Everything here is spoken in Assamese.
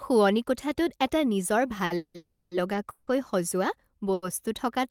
শোৱনি কোঠাটোত এটা নিজৰ ভাললগাকৈ সজোৱা বস্তু থকাটো